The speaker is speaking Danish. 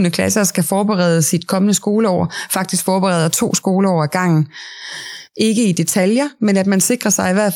klasse og skal forberede sit kommende skoleår, faktisk forbereder to skoleår ad gangen. Ikke i detaljer, men at man sikrer sig i hvert